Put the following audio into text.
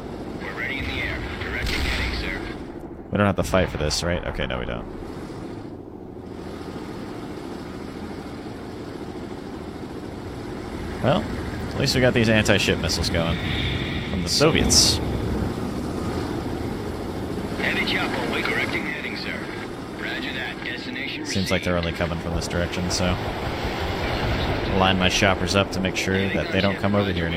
have to fight for this, right? Okay, no we don't. Well, at least we got these anti-ship missiles going from the Soviets. Seems like they're only coming from this direction, so line my shoppers up to make sure that they don't come over here